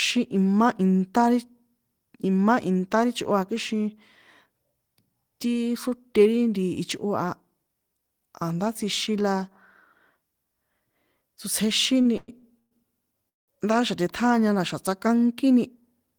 chaxín imá inṭá imá inṭá ri chꞌo a kixin ti xróte ri ichꞌo a, a̱ndá tsjixin la tsotsjexíni ndá xa̱ tꞌiṭjáña na xa̱